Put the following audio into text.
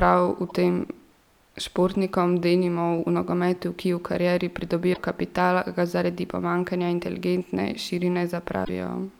prav tem športnikom, denimo v nogometu, ki v karieri pridobijo kapital, a ga zaradi pomanjkanja inteligentne širine zapravijo.